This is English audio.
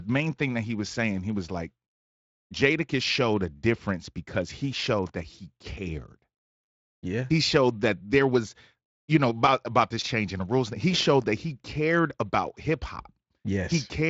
main thing that he was saying, he was like Jadakiss showed a difference because he showed that he cared. Yeah. He showed that there was, you know, about about this change in the rules. He showed that he cared about hip hop. Yes. He cared